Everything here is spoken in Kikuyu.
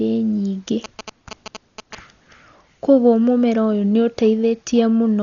nyĩnge. Kwogwo mũmera ũyũ nĩ ũteĩthetĩe mũno